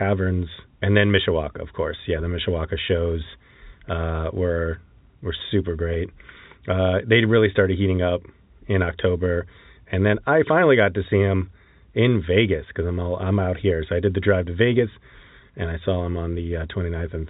caverns, and then Mishawaka, of course. Yeah, the Mishawaka shows uh, were were super great. Uh, they really started heating up in October, and then I finally got to see him in Vegas because I'm all, I'm out here. So I did the drive to Vegas, and I saw him on the uh, 29th and